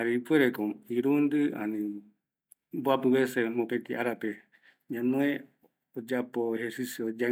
jare ipuereko mboapɨ, irundɨ veces ko ñanoe oyapo ejercicios